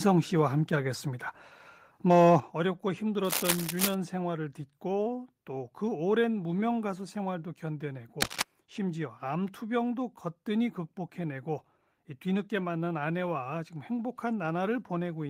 씨와 함께 하겠습니다. 뭐 어렵고 힘들었던 유년 생활을 딛고 또 그 오랜 무명 가수 생활도 견뎌내고 심지어 암투병도 거뜬히 극복해내고 뒤늦게 만난 아내와 지금 행복한 나날을 보내고